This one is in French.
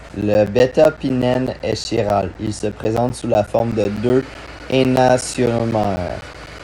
Le β-pinène est chiral, il se présente sous la forme de deux énantiomères.